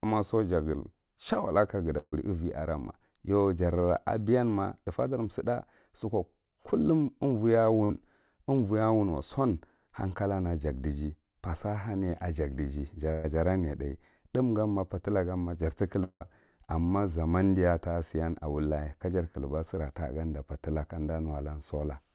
amajo ya shawallaka nghata wuri uunyan aran ma yau jara abiyan ma thifadar jida siko kullum unvoi a waun hankalan ajakdige fasahanye ajajdige, jara jaran tha thumganma fatlu ganma jarti kilɓa umganma diya tasiyan kajar kilɓa sira ta gatdda futla kajar mukana solar.